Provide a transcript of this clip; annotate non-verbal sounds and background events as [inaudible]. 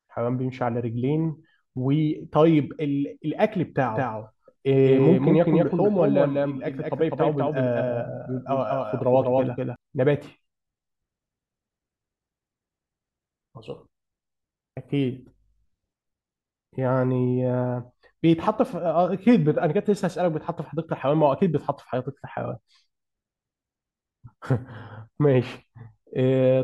الحمام بيمشي على رجلين وطيب ال... الاكل بتاعه إيه، ممكن ياكل لحوم ولا الاكل الطبيعي بتاعه بيبقى بيبقى خضروات وكده نباتي اظن اكيد يعني آه، بيتحط في آه، اكيد بت... انا كنت لسه هسالك بيتحط في حديقه الحيوان ما هو اكيد بيتحط في حديقه الحيوان [laughs] ماشي آه،